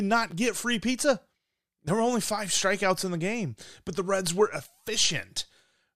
not get free pizza. There were only five strikeouts in the game, but the Reds were efficient